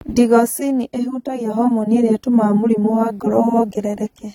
Digoxin ĩhutagia homoni iria ĩtũmaga mũrimũ wa ngoro wongerereke.